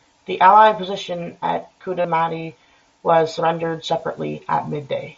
The Allied position at Kudamati was surrendered separately at midday.